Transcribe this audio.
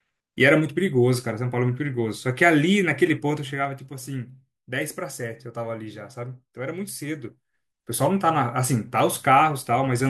E era muito perigoso, cara. São Paulo é muito perigoso. Só que ali, naquele ponto, eu chegava, tipo assim, dez para sete eu tava ali já, sabe? Então era muito cedo. O pessoal não tá na... Assim, tá os carros e tal, mas